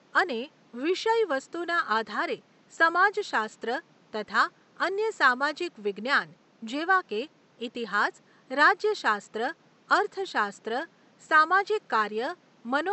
અને વિષયવસ્તુના આધારે સમાજશાસ્ત્ર તથા અન્ય સામાજિક વિજ્ઞાન જેવા કે ઈતિહાસ, રાજ્યશાસ્ત્ર, અર્થશાસ્ત્ર, સામાજિક કાર્ય,